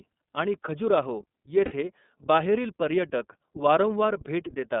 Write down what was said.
आणि खजुराहो येथे बाहेरील पर्यटक वारंवार भेट देतात.